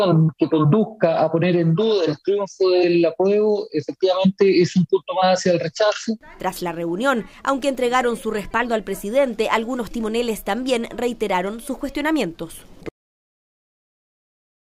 acción que conduzca a poner en duda el triunfo del apruebo, efectivamente es un punto más hacia el rechazo. Tras la reunión, aunque entregaron su respaldo al presidente, algunos timoneles también reiteraron sus cuestionamientos.